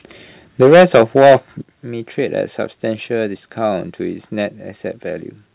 the rest of wharf may trade at substantial A discount to its net asset value